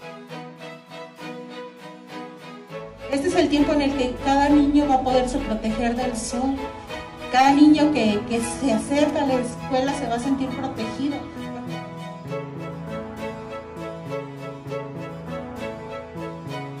Este es el tiempo en el que cada niño va a poderse proteger del sol. Cada niño que, se acerca a la escuela se va a sentir protegido.